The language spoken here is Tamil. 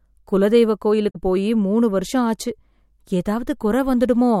குலதெய்வ கோயிலுக்கு போய் மூணு வருஷம் ஆச்சு, ஏதாவது குறை வந்துடுமோ?